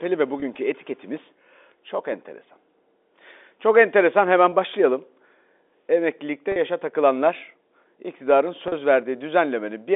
Tepeli ve bugünkü etiketimiz çok enteresan. Çok enteresan hemen başlayalım. Emeklilikte yaşa takılanlar iktidarın söz verdiği düzenlemenin bir